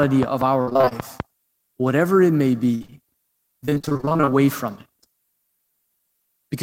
of our life, whatever it may be, than to run away from it. Because